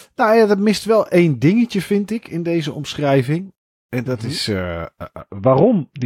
nou ja, dat mist wel één dingetje, vind ik, in deze omschrijving. En dat mhm. is eh, eh, waarom die